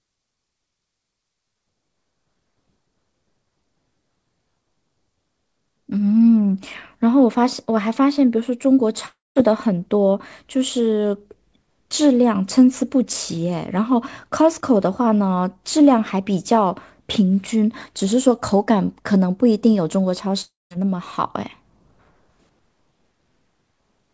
嗯，然后我发现，我还发现，比如说中国超的很多就是质量参差不齐，哎，然后 Costco 的话呢，质量还比较平均，只是说口感可能不一定有中国超市那么好，哎。